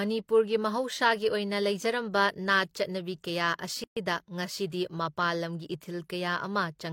ꯃꯅꯤꯄꯨꯔꯒꯤ ꯃꯍꯧꯁꯥꯒꯤ ꯑꯣꯏꯅ ꯂꯩꯖꯔꯝꯕ ꯅꯥꯠ ꯆꯠꯅꯕꯤ ꯀꯌꯥ ꯑꯁꯤꯗ ꯉꯁꯤꯗꯤ ꯃꯄꯥꯟ ꯂꯝꯒꯤ ꯏꯊꯤꯜ ꯀꯌꯥ ꯑꯃ